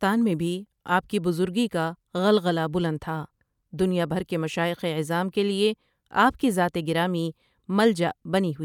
میں بھی آپ کی بزرگی کا غلغلہ بلند تھا دُنیا بھر کے مشائخ عِظام کے لیے آپ کی ذات گرامی ملجاء بنی ہوئی